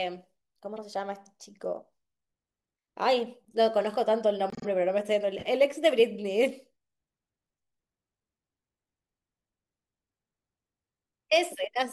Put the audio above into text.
¿Cómo se llama este chico? Ay, no conozco tanto el nombre, pero no me estoy dando el... el ex de Britney. Ese,